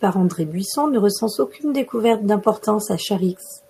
par André Buisson ne recense aucune découverte d'importance à Charix.